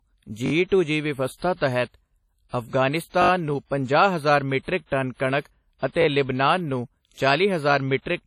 ਜੀ2ਜੀ ਵਿਵਸਥਾ ਤਹਿਤ ਅਫ਼ਗ਼ਾਨਿਸਤਾਨ ਨੂੰ ਪੰਜਾਹ ਹਜ਼ਾਰ ਮੀਟ੍ਰਿਕ ਟਨ ਕਣਕ ਅਤੇ ਲਿਬਨਾਨ ਨੂੰ ਚਾਲ੍ਹੀ ਹਜ਼ਾਰ ਮੀਟ੍ਰਿਕ